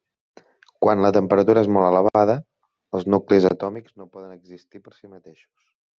Quan la temperatura és molt elevada, els nuclis atòmics no poden existir per si mateixos.